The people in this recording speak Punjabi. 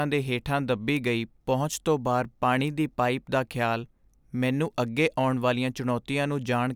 ਦੇ ਹੇਠਾਂ ਦੱਬੀ ਗਈ ਪਹੁੰਚ ਤੋਂ ਬਾਹਰ ਪਾਣੀ ਦੀ ਪਾਈਪ ਦਾ ਖਿਆਲ ਮੈਨੂੰ ਅੱਗੇ ਆਉਣ ਵਾਲੀਆਂ ਚੁਣੌਤੀਆਂ ਨੂੰ ਜਾਣ